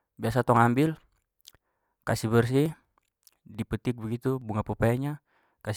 biasa tong ambil, kasih bersih, dipetik begitu bunga pepayanya kasih